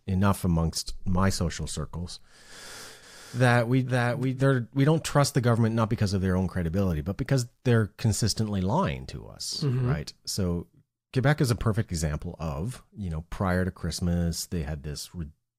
enough amongst my social circles that we they're we don't trust the government not because of their own credibility but because they're consistently lying to us mm-hmm. right so quebec is a perfect example of you know prior to christmas they had this